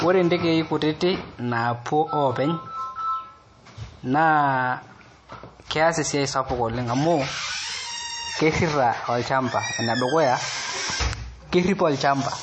Ore ntekei kutitik napuo openy na keas esiai sapuk oleng amu kirira olchamba amu enedukuya kerip olchamba